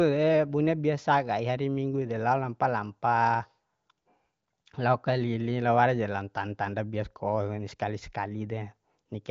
de bune biasa kai hari minggu de lao lampa lampa lao kalili lao wara ja lao ntan ntanda biosko kani skali skali de niki